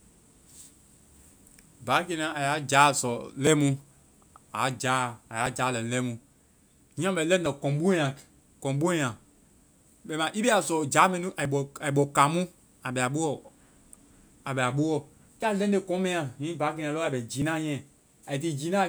Páakenaa, ai a jaa sɔ lɛi mu, a jaa, ai a jaa lɛeŋ lɛi mu. Hiŋi a bɛ leŋndɔ kɔŋ boŋgɛa. Kɔŋ boŋgɛa. Bɛma i be a sɔ jaa mɛ nu ai bɔ-ai blo kaŋ mu. A bɛ a buɔ. A bɛ a buɔ. Kɛ a lɛŋnde kɔŋ mɛ a, hiŋi páakenaa lɔ a bɛ jii na niiɛ, ai tii gii na